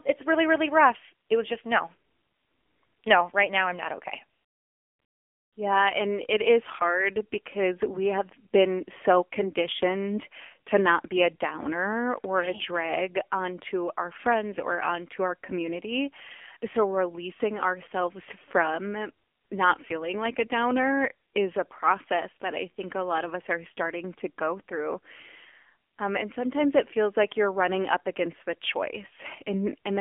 it's really really rough." It was just no. No, right now I'm not okay. Yeah, and it is hard because we have been so conditioned to not be a downer or right. a drag onto our friends or onto our community. So releasing ourselves from not feeling like a downer is a process that I think a lot of us are starting to go through. Um, and sometimes it feels like you're running up against the choice. And, and